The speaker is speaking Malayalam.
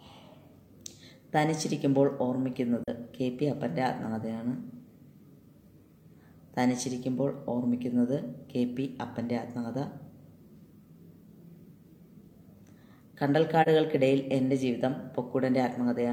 തനിച്ചിരിക്കുമ്പോൾ ഓർമ്മിക്കുന്നത് കെ പി അപ്പൻ്റെ ആത്മകഥയാണ് തനിച്ചിരിക്കുമ്പോൾ ഓർമ്മിക്കുന്നത് കെ പി അപ്പൻ്റെ ആത്മകഥ കണ്ടൽക്കാടുകൾക്കിടയിൽ എൻ്റെ ജീവിതം പൊക്കുടൻ്റെ ആത്മകഥയാണ്